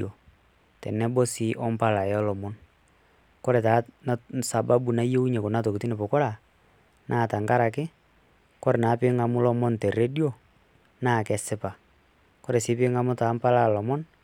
tenebo sii ompala olomon. ore taa sababu nayieunyie Kuna tokitin pokira naa tenkaraki Kore teningamu ilomon teredio naa kesipa. Ore sii pingamu too mpala olomon